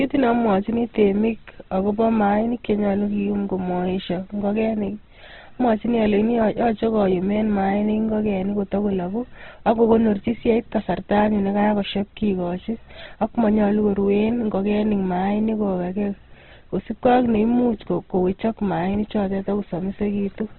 Kit ne amwochini temik agobo maanik che nyalu kiyum komaesyo ngogenik ii, amwachini ale nyache koyumen maanik ngogenik kotagolagu ak kokonorchi si yeit kasarta anyun ne kagosiep kikochi. Ak manyalu koruen ngogenik maanik kogage kosipke ak neimuch kowechok maanik chotetan kosamisekitun.